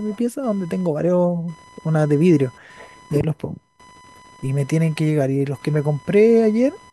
mi pieza donde tengo varios, una de vidrio, y ahí los pongo. Y me tienen que llegar. Y los que me compré ayer,